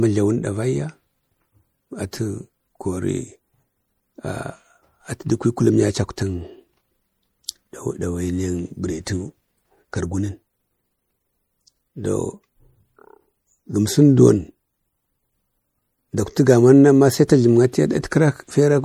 majlawan ɗavaiya. wato kori atu dukwi kulum yaye achi akutak dawainiyak baritu ganan na ma sai ata ajləmi i atatkara fera